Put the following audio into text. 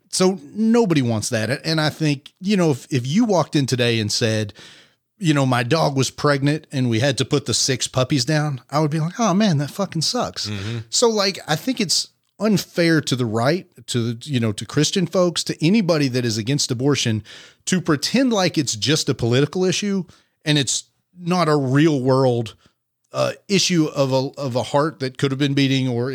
So nobody wants that. And I think, you know, if, if you walked in today and said, you know, my dog was pregnant and we had to put the six puppies down, I would be like, oh man, that fucking sucks. Mm-hmm. So, like, I think it's unfair to the right, to, you know, to Christian folks, to anybody that is against abortion to pretend like it's just a political issue and it's not a real world uh, issue of a, of a heart that could have been beating or